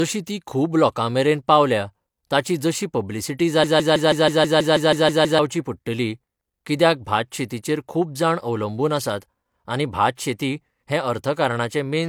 जशी ती खूब लोकां मेरेन पावल्या ताची जशी पब्लिसिटी जाल्या जावची पडटली कित्याक भात शेतीचेर खूब जाण अवलंबून आसात आनी भात शेती हें अर्थकरणाचें मेन